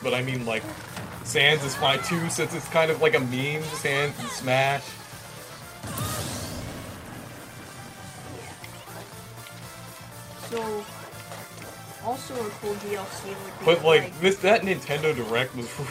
but I mean like Sans is fine too, since it's kind of like a meme. Sans and Smash. So. Also a cool DLC would be But like, like this that Nintendo Direct was